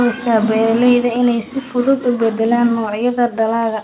caawisaa beeralayda inay si fudud u beddelaan noocyada dalagga.